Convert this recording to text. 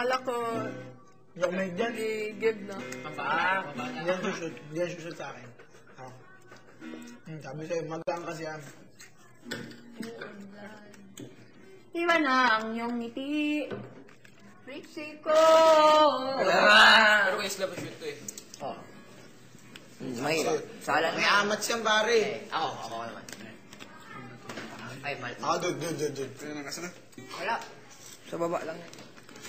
ko... Yung may dyan. Give na. Mabaa. Mabaa na. Yan sushoot. Yan sushoot sa akin. Ako. Ah. Hmm, sabi sa'yo, magang kasi yan. Oh, God. Iba na ang iyong ngiti. Ripsi ko. Pero guys, labas ito eh. Oh. May sala May amat siyang Okay. Eh, ako, ako naman. Ay, mal. Ako, dud, dud, dud, dud. Kaya na, nasa na? Wala. Sa baba lang.